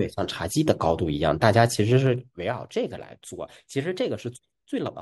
像茶几的高度一样，大家其实是围绕这个来做。其实这个是最老、